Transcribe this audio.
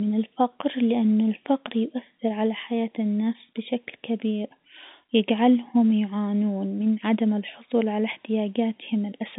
من الفقر؛ لأن الفقر يؤثر على حياة الناس بشكل كبير ، ويجعلهم يعانون من عدم الحصول على احتياجاتهم